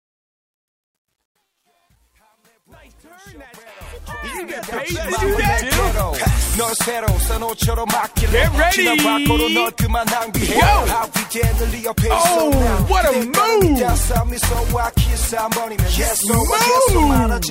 Get ready. Go. Oh, What a move! 낯삼이 Yes, no, Come